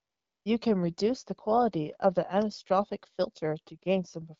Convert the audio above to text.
You can reduce the quality of the anisotropic filter to gain some